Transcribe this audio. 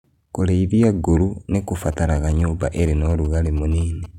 Kũrĩithia nguru nĩ kũbataraga nyũmba ĩrĩ na ũrugarĩ mũnĩnĩ.